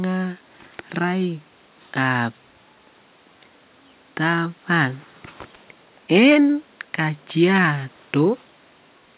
chemungaraikab taban en Kajiado